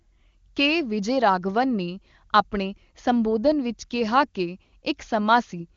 ਕੇ ਵਿਜੈਯਰਾਘਵਨ ਨੇ ਆਪਣੇ ਸੰਬੋਧਨ ਵਿੱਚ ਕਿਹਾ ਕਿ ਇੱਕ ਸਮਾਂ ਸੀ